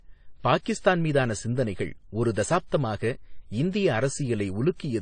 பாகிஸ்தான் மீதான சிந்தனைகள் ஒரு தசாப்தமாக இந்திய அரசியலை உலுக்கியது